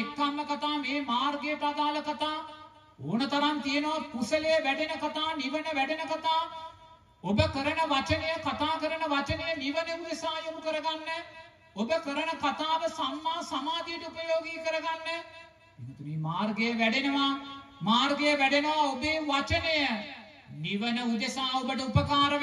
නෙක්ඛම්ම කතා මේ මාර්ගයට අදාළ කතා ඕන තරම් තියෙනවා කුසලයේ වැඩෙන කතා නිවන වැඩෙන කතා ඔබ කරන වචනය කතා කරන වචනය නිවන උදෙසා යොමු කරගන්න ඔබ කරන කතාව සම්මා සමාධියට උපයෝගී කරගන්න පිතුනි මාර්ගය වැඩෙනවා මාර්ගය වැඩෙනවා ඔබේ වචනය නිවන උදෙසා ඔබට උපකාර